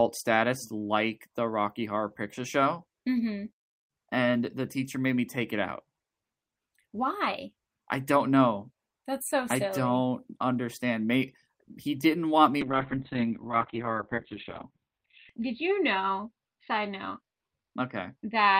status like the Rocky Horror Picture Show. Mm-hmm. And the teacher made me take it out. Why? I don't know. That's so silly. I don't understand. Mate, he didn't want me referencing Rocky Horror Picture Show. Did you know, side note, okay, that